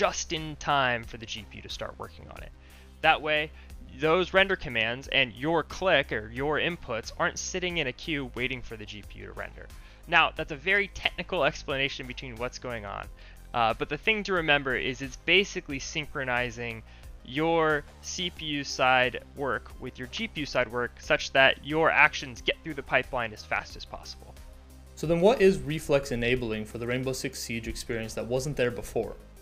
just in time for the GPU to start working on it. That way, those render commands and your click or your inputs aren't sitting in a queue waiting for the GPU to render. Now, that's a very technical explanation between what's going on, uh, but the thing to remember is it's basically synchronizing your CPU side work with your GPU side work such that your actions get through the pipeline as fast as possible. So then what is Reflex enabling for the Rainbow Six Siege experience that wasn't there before?